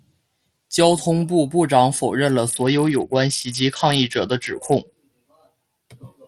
交通部部长否认了所有有关袭击抗议者的指控。